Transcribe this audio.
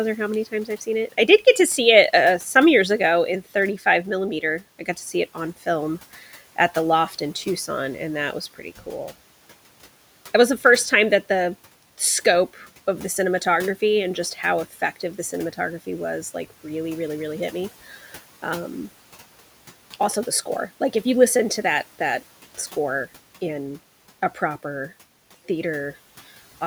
or how many times I've seen it. I did get to see it uh, some years ago in 35 millimeter. I got to see it on film at the Loft in Tucson, and that was pretty cool. That was the first time that the scope of the cinematography and just how effective the cinematography was, like, really, really, really hit me. Um, also, the score. Like, if you listen to that that score in a proper theater